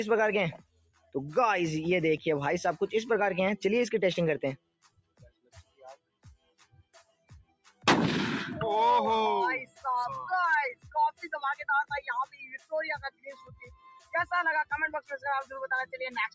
किस प्रकार के हैं तो गाइस ये देखिए भाई साहब कुछ इस प्रकार के हैं चलिए इसकी टेस्टिंग करते हैं ओहो भाई साहब गाइस काफी धमाकेदार था यहां पे विक्टोरिया का ग्रीन सूतली कैसा लगा कमेंट बॉक्स में आप जरूर बताना चलिए नेक्स्ट